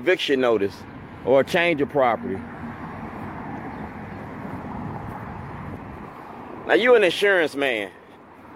eviction notice or a change of property. Now you an insurance man.